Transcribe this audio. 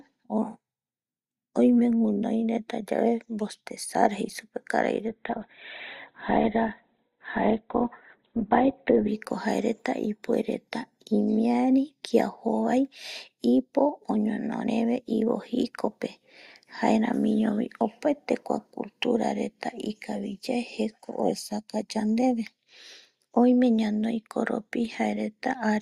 o oime guinoi retayae vostesar jeisupe karairetava, jaera jaeko mbaetiviko jaereta ipuereta imiari kia jovai ipo oñono reve ivojikope jaeramiñovi opaete kuae cultura reta ikaviyae jeko oesaka yandeve oime ñanoi koroi jaereta